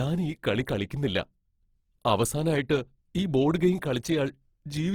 ഞാൻ ഈ കളി കളിക്കുന്നില്ല. അവസാനായിട്ട് ഈ ബോഡ് ഗെയിം കളിച്ചയാൾ